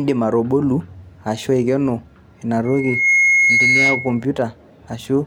indim atobolo ashu aikeno inaa toki intumia kompiuta ashu